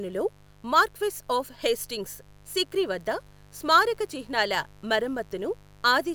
marquess of Hastings Sikri వద్ద స్మారక చిహ్నాల మరమ్మత్తును